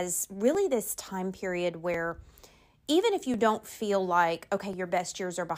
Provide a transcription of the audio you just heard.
as really this time period where even if you don't feel like, okay, your best years are